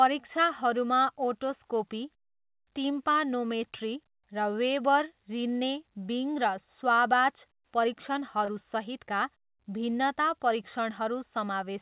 परीक्षाहरूमा otoscopy, tympanometry, र Weber, Rinne, Bing र Schwabach परीक्षणहरूसहितका भिन्नता परीक्षणहरू समावेश